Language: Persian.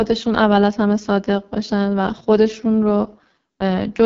خودشون اول از همه صادق باشن و خودشون رو